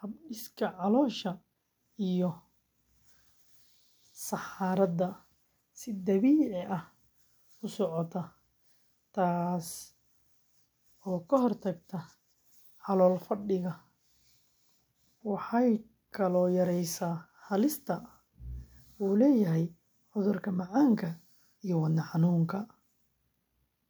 hab-dhiska caloosha iyo saxarada si dabiici ah u socota, taasoo ka hortagta calool-fadhiga. Waxay kaloo yareysaa halista uu leeyahay cudurka macaanka iyo wadne-xanuunka.